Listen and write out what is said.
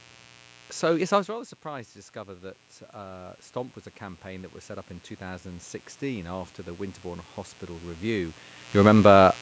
so yes, I was rather surprised to discover that uh, Stomp was a campaign that was set up in 2016 after the Winterbourne Hospital review. You remember